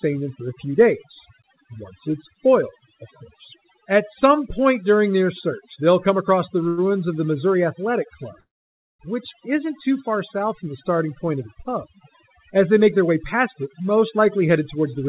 them for a few days, once it's boiled, of course. At some point during their search, they'll come across the ruins of the Missouri Athletic Club, which isn't too far south from the starting point of the pub. As they make their way past it, most likely headed towards the